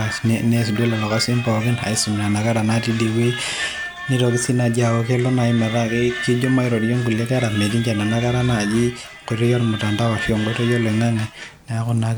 as lelo kasin aisuma Nena kera nitoki sii naaji alo metaa kejo mairorie naaduo kera metii ninche naaduo kera enkoitoi oloingange neeku